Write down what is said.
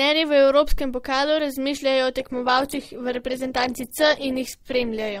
Trenerji v evropskem pokalu razmišljajo o tekmovalcih v reprezentanci C in jih spremljajo.